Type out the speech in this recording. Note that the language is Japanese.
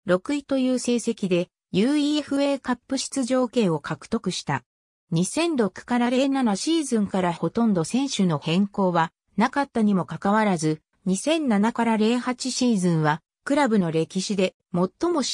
6位という成績で、UEFA カップ出場権を獲得した。2006から07シーズンからほとんど選手の変更はなかったにもかかわらず、2007から08シーズンはクラブの歴史で最も